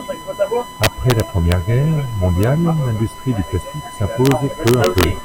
Après la Première Guerre mondiale, l’industrie du plastique s’impose peu à peu.